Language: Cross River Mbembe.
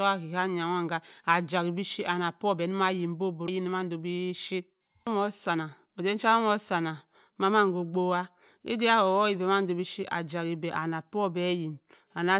atzuka bua manyi man ka a chiabui bipuyitt anna po be annama yin bo oyin mand bipuyit aden cha mun ammon si ana ka onan okpo war eda aku uwi mando bipuyitt a chayi be ana po be yin anna